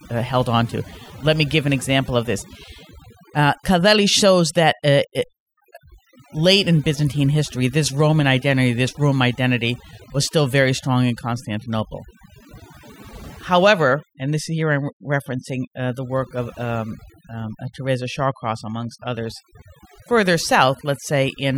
uh, held on to. Let me give an example of this uh, Kaldellis shows that uh, it, late in Byzantine history, this Roman identity, this Rome identity, was still very strong in Constantinople. However, and this is here I'm referencing uh, the work of um, um, uh, Teresa Shawcross, amongst others. Further south, let's say in